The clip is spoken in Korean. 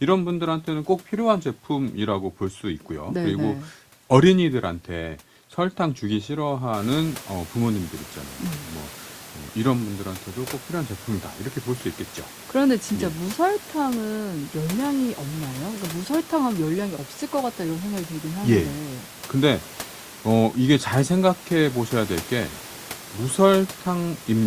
이런 분들한테는 꼭 필요한 제품이라고 볼 수 있고요. 네, 그리고 네. 어린이들한테 설탕 주기 싫어하는 어, 부모님들 있잖아요. 음. 뭐 어, 이런 분들한테도 꼭 필요한 제품이다 이렇게 볼 수 있겠죠. 그런데 진짜 예. 무설탕은 열량이 없나요? 그러니까 무설탕하면 열량이 없을 것 같다 이런 생각이 들긴 하는데. 예. 근데 어, 이게 잘 생각해 보셔야 될게 무설탕입니다와